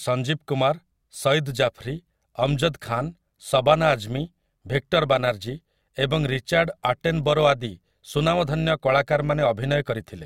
Sanjiv Kumar, Saeed Jaffrey, Amjad Khan, Shabana Azmi, Victor Banerjee ଏବଂ Richard Attenborough ଆଦି ସୁନାମଧନ୍ୟ କଳାକାରମାନେ ଅଭିନୟ କରିଥିଲେ ।